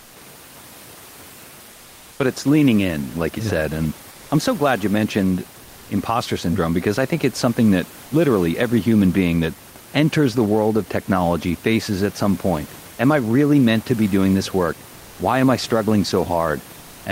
but it's leaning in, like you yeah. said. And I'm so glad you mentioned imposter syndrome because I think it's something that literally every human being that enters the world of technology faces at some point. Am I really meant to be doing this work? Why am I struggling so hard?